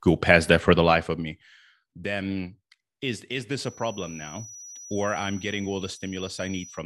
go past that for the life of me then is is this a problem now? Or I'm getting all the stimulus I need from